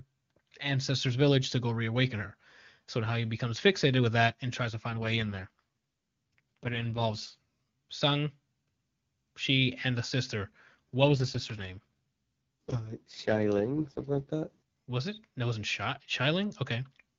ancestor's village to go reawaken her. So how he becomes fixated with that and tries to find a way in there. But it involves Sung, she, and the sister. What was the sister's name? Uh, something like that. Was it? No, it wasn't Shot Shiling. Okay.